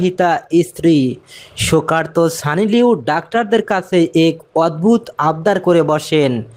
স্ত্রী সানি লিউ ডাক্তারদের কাছে এক অদ্ভুত আবদার করে বসেন